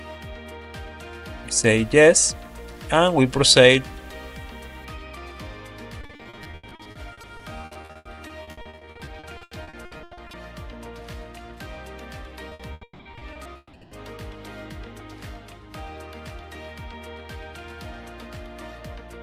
say yes and we proceed